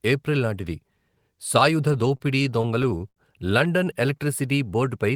April నాటిది, సాయుధ దోపిడీ దొంగలు లండన్ ఎలక్ట్రిసిటీ బోర్డుపై